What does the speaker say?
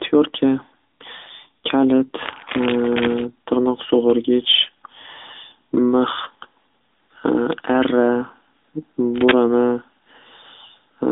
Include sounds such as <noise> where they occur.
atyorka, kalit, <hesitation> tirnoq sug'irgich, mix, <hesitation> arra, burama, <hesitation>